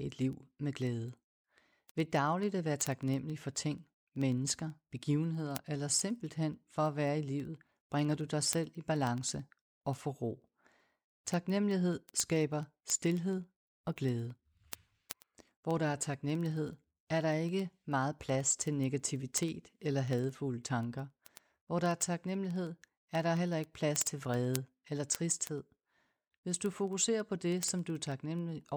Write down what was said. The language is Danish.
et liv med glæde. Ved dagligt at være taknemmelig for ting, mennesker, begivenheder eller simpelthen for at være i livet, bringer du dig selv i balance og får ro. Taknemmelighed skaber stillhed og glæde. Hvor der er taknemmelighed, er der ikke meget plads til negativitet eller hadefulde tanker. Hvor der er taknemmelighed, er der heller ikke plads til vrede eller tristhed. Hvis du fokuserer på det, som du er taknemmelig